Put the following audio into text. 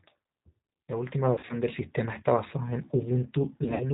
La última versión del sistema está basada en Ubuntu-Linux